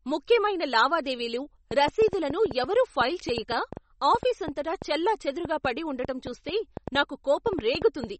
ముఖ్యమైన లావాదేవీలు, రసీదులను ఎవరూ ఫైల్ చెయ్యక, ఆఫీసు అంతటా చెల్లాచెదురుగా పడి ఉండటం చూస్తే నాకు కోపం రేగుతుంది.